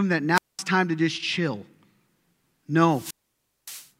that now time to just chill. No.